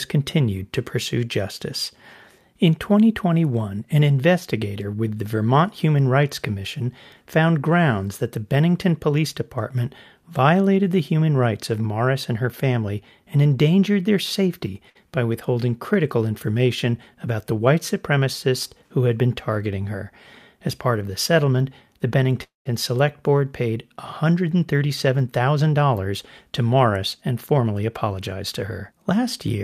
continued to pursue justice. In 2021, an investigator with the Vermont Human Rights Commission found grounds that the Bennington Police Department violated the human rights of Morris and her family and endangered their safety by withholding critical information about the white supremacist who had been targeting her. As part of the settlement, the Bennington Select Board paid $137,000 to Morris and formally apologized to her. Last year,